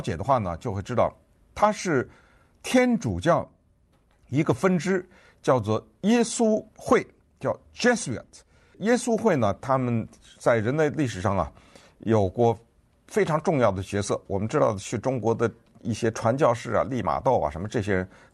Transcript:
解的话呢，就会知道它是天主教一个分支，叫做耶稣会，叫 Jesuits。耶稣会呢，他们在人类历史上啊，有过非常重要的角色。我们知道的是，中国的一些传教士啊，利玛窦啊，什么这些人，